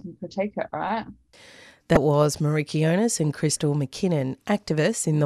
can critique it, right? That was Meriki Onus and Crystal McKinnon, activists in the